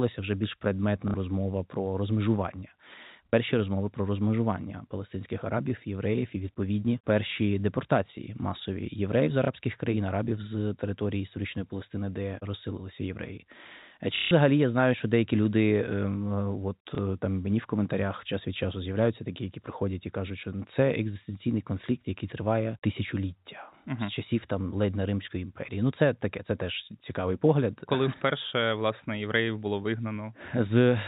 вже більш предметна розмова про розмежування. Перші розмови про розмежування палестинських арабів, євреїв і відповідні перші депортації масові євреїв з арабських країн, арабів з території історичної Палестини, де розсилилися євреї. Е, чи взагалі я знаю, що деякі люди, ем, е, от е, там мені в коментарях час від часу з'являються такі, які приходять і кажуть, що це екзистенційний конфлікт, який триває тисячоліття uh з часів там ледь на Римської імперії. Ну, це таке, це теж цікавий погляд. Коли вперше власне євреїв було вигнано з